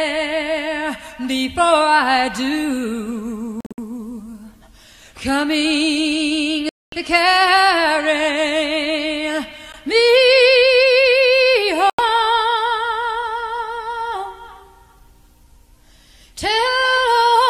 before I do, coming to carry.